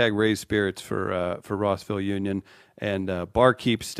raise spirits for uh, for Rossville Union and uh, Barkeep still